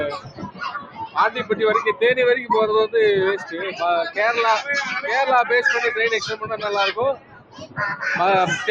ஆண்டிப்பட்டி வரைக்கும் தேனி வரைக்கும் போகிறது வந்து வேஸ்ட்டு கேரளா கேரளா பேஸ் பண்ணி ட்ரெயின் எக்ஸ்டெண்ட் பண்ணால் நல்லாயிருக்கும் ம